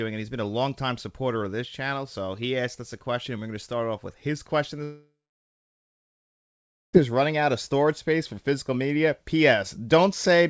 doing, and he's been a long time supporter of this channel. So he asked us a question, and we're going to start off with his question this collectors running out of storage space for physical media? P.S. Don't say